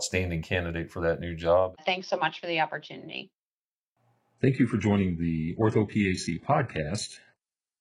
outstanding candidate for that new job. Thanks so much for the opportunity. Thank you for joining the OrthoPAC podcast.